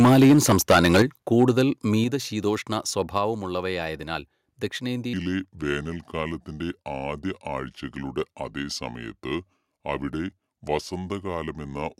Himalayan സംസ്ഥാനങ്ങൾ കൂടുതൽ മിതശീതോഷ്ണ സ്വഭാവമുള്ളവയായതിനാൽ ദക്ഷിണേന്ത്യയിലെ വേനൽക്കാലത്തിൻ്റെ ആദ്യ ആഴ്ചകളുടെ അതേസമയത്ത് അവിടെ വസന്തകാലമെന്ന